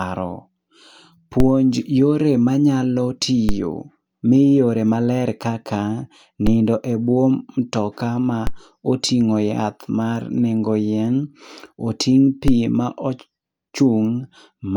paro. Puonj yore manyalo tiyo, miyo yore maler kaka nindo ebwo mutoka ma oting'o yath mar nengo yien, oting' pi ma ochung'